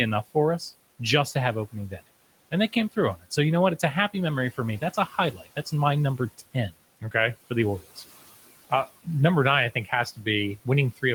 enough for us just to have opening day. And they came through on it. So you know what? It's a happy memory for me. That's a highlight. That's my number 10 okay. for the Orioles. Uh, number nine, I think, has to be winning three of